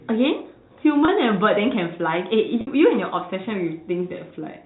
again human and bird then can fly eh you you and your obsession with things that fly